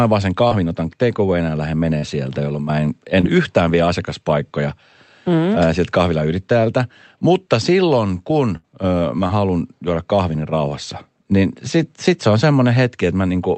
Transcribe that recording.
vaan sen kahvin, otan takeawayna ja lähden menee sieltä, jolloin mä en, en yhtään vie asiakaspaikkoja mm. ää, sieltä kahvilayrittäjältä. Mutta silloin, kun ö, mä haluan juoda kahvin rauhassa – niin sitten sit se on semmoinen hetki, että mä niinku